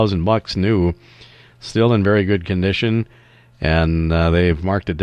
bucks new, still in very good condition, and uh, they've marked it